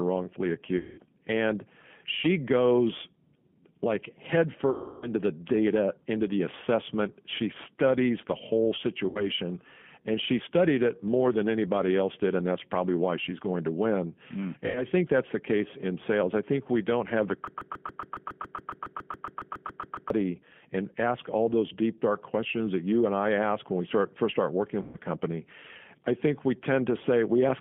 wrongfully accused, and she goes like headfirst the data, into the assessment. She studies the whole situation and she studied it more than anybody else did, and that's probably why she's going to win. Mm. And think that's the case in sales. I think we don't have the courage study and ask all those deep, dark questions that you and I ask when we start, first start working company. I think we tend to say, we ask